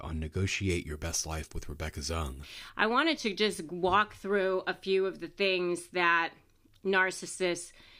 on Negotiate Your Best Life with Rebecca Zung. I wanted to just walk through a few of the things that narcissists